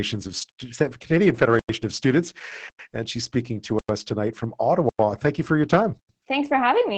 of Stu- Canadian Federation of Students, and she's speaking to us tonight from Ottawa. Thank you for your time. Thanks for having